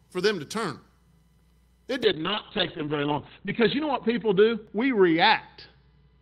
for them to turn. It did not take them very long because you know what people do? We react.